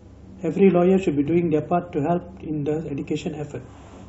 every lawyer should be doing their part to help in the education effort